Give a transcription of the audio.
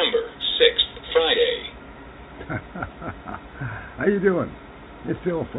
6th, Friday. How you doing? It's still